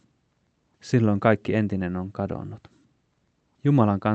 Silloin kaikki entinen on kadonnut. Jumalan